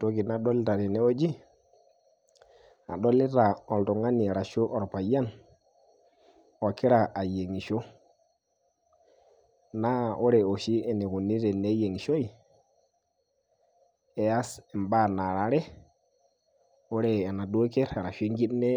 entoki nadolita tenewueji, adolita oltung'ani arashu orpayian, ogira ayieng'isho. Na ore oshi enikuni teneyieng'ishoi, ees imbaa nara are. Ore enaduo ker arashu enkine